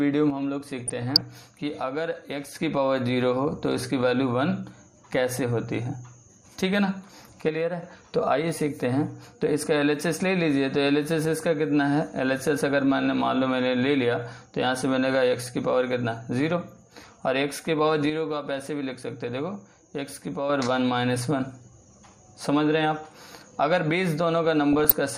video में हम लोग सीखते हैं कि अगर x की पावर जीरो हो तो इसकी वैल्यू वन कैसे होती है ठीक है ना क्लियर है तो आइए सीखते हैं तो इसका एल ले लीजिए तो एल इसका कितना है एल अगर मैंने मान लो मैंने ले लिया तो यहाँ से बनेगा एक्स की पावर कितना ज़ीरो और एक्स की पावर जीरो को आप ऐसे भी लिख सकते हैं देखो एक्स की पावर वन माइनस वन समझ रहे हैं आप अगर बीस दोनों का नंबर्स का